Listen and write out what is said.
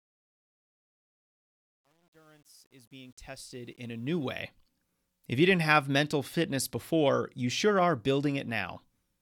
other plans our endurance is being tested in a new way. If you didn't have mental fitness before, you sure are building it now.